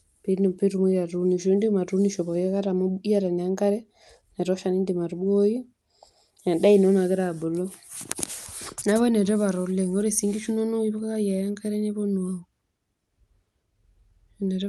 pitumoli atuunisho, indim atuunisho amu iyata naa enkare naitosha nindim atubukoki endaa ino nagira abulu. neaku enetipat oleng ore sii nkishu inonok ipikaki ake enkare neponu aaok, enetipat